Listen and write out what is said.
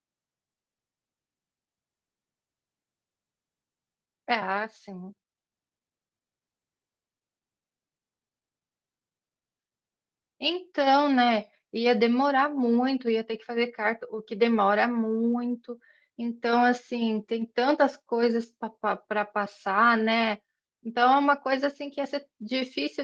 É assim. Então, né? Ia demorar muito, ia ter que fazer carta, o que demora muito. Então, assim, tem tantas coisas para passar, né? Então, é uma coisa assim que ia ser difícil